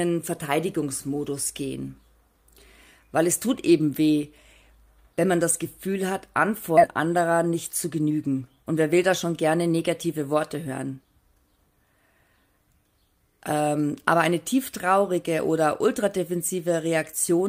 Verteidigungsmodus gehen. Weil es tut eben weh, wenn man das Gefühl hat, Anforderungen anderer nicht zu genügen. Und wer will da schon gerne negative Worte hören? Ähm, aber eine tieftraurige oder ultradefensive Reaktion